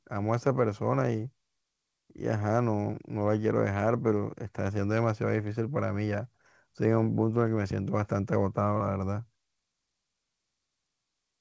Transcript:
amo a esa persona y, y ajá, no, no la quiero dejar, pero está siendo demasiado difícil para mí ya. Estoy en un punto en el que me siento bastante agotado, la verdad.